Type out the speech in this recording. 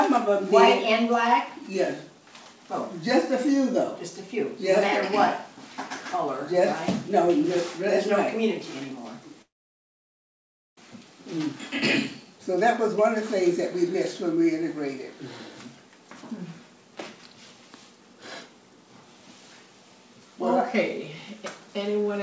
of them White did. and black? Yes, Oh, just a few though. just a few, no matter what color, right? no, just, There's no community anymore. Mm. So that was one of the things that we missed when we integrated.